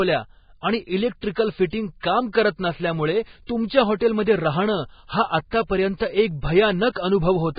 खोल्या आणि electrical fitting काम करत नसल्यामुळे तुमच्या हॉटेलमध्ये राहणं हा आत्तापर्यंत एक भयानक अनुभव होता.